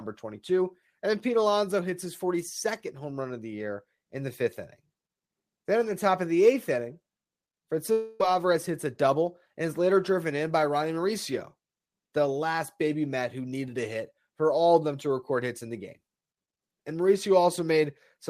number 22. And then Pete Alonso hits his 42nd home run of the year in the fifth inning. Then in the top of the eighth inning, Francisco Alvarez hits a double and is later driven in by Ronnie Mauricio, the last baby Met who needed a hit for all of them to record hits in the game. And Mauricio also made some